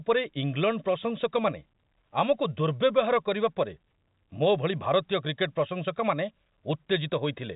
ପରେ ଇଂଲଣ୍ଡ ପ୍ରଶଂସକମାନେ ଆମକୁ ଦୁର୍ବ୍ୟବହାର କରିବା ପରେ ମୋ ଭଳି ଭାରତୀୟ କ୍ରିକେଟ୍ ପ୍ରଶଂସକମାନେ ଉତ୍ତେଜିତ ହୋଇଥିଲେ।